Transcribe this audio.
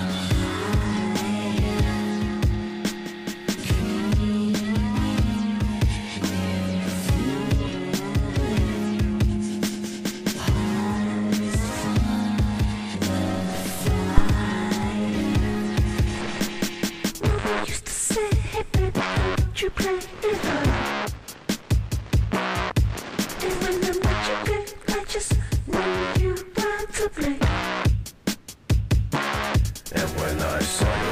used to say, not you play it And when i I just you to play And when I saw